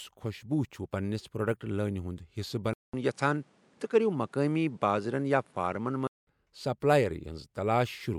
خۄشبوٗ چھِو پنِنِس پروڈکٹ لٲنہِ ہُنٛد حصہٕ بناوُن یژھان تہٕ کٔرِو مقٲمی بازرَن یا فارمَن منٛز سپلائریہِ ہٕنٛز تلاش شروٗع۔